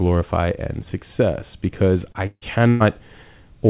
glorify and success because I cannot